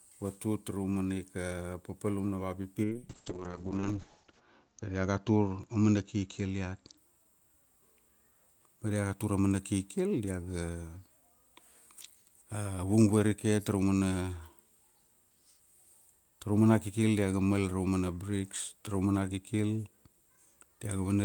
vatut ra umana ika papalum na vapipiai, tago ra gunan. Ba dia ga tur, auman kikil iat. Ba dia tur aumana kikil, vung varike taraumana, taraumana kikil dia ga mal raumana briks, taraumana kikil dia ga vana